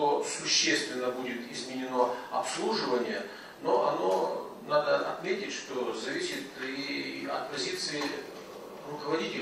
то существенно будет изменено обслуживание, но оно, надо отметить, что зависит и от позиции руководителей